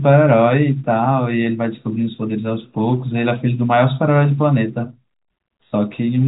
super-herói e tal, e ele vai descobrindo os poderes aos poucos. Ele é filho do maior super-herói do planeta. Só que em um